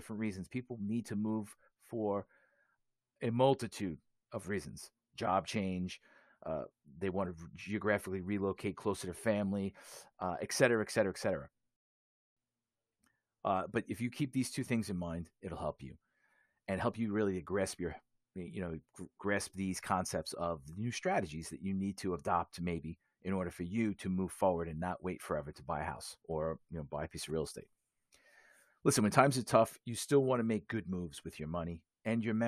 different reasons. People need to move for a multitude of reasons job change, uh, they want to geographically relocate closer to family, uh, et cetera, et cetera, et cetera. Uh, but if you keep these two things in mind, it'll help you and help you really grasp your, you know, grasp these concepts of the new strategies that you need to adopt maybe in order for you to move forward and not wait forever to buy a house or, you know, buy a piece of real estate. Listen, when times are tough, you still want to make good moves with your money and your